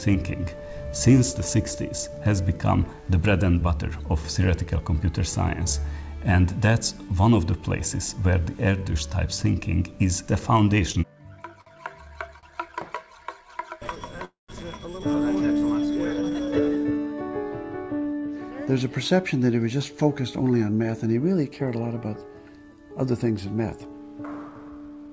thinking since the 60s has become the bread and butter of theoretical computer science. And that's one of the places where the Erdős type thinking is the foundation. there's a perception that he was just focused only on math, and he really cared a lot about other things in math.